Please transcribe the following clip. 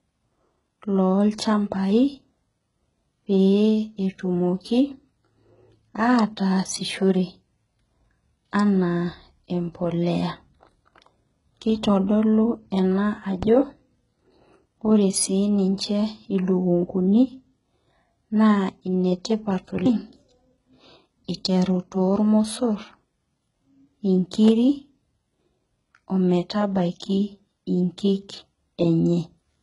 loolchambai pee etumoki ataasishore anaa empolea. Keitodolu ena ajo ore sii ninche ilukung'uni naa inetipat oleg' eiteru toolmosor, inkiri o metabaiki inkik enye.